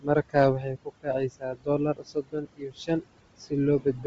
Markaa waxay ku kacaysaa dollar sodon iyo shaan si loo